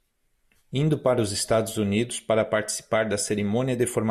Indo para os Estados Unidos para participar da cerimônia de